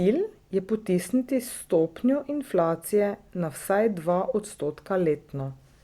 cilj je potisniti stopnjo inflacije na vsaj dva odstotka letno.